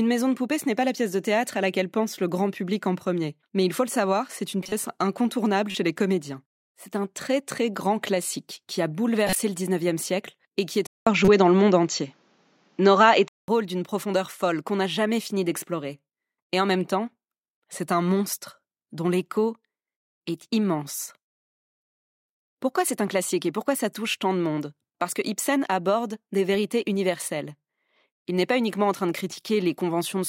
Une maison de poupée, ce n'est pas la pièce de théâtre à laquelle pense le grand public en premier, mais il faut le savoir, c'est une pièce incontournable chez les comédiens. C'est un très très grand classique qui a bouleversé le 19e siècle et qui est encore joué dans le monde entier. Nora est un rôle d'une profondeur folle qu'on n'a jamais fini d'explorer. Et en même temps, c'est un monstre dont l'écho est immense. Pourquoi c'est un classique et pourquoi ça touche tant de monde Parce que Ibsen aborde des vérités universelles. Il n'est pas uniquement en train de critiquer les conventions de